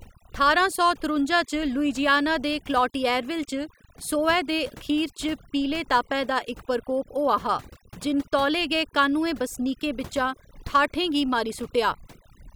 ठारां सौ त्रुंजा च, लुइजियाना दे क्लौटिएर्विल च, सोहै दे अखीर च पीले तापै दा इक प्रकोप होआ हा, जिन्न तौले गै कानुए बसनीकें बिच्चा ठाठें गी मारी सुट्टेआ।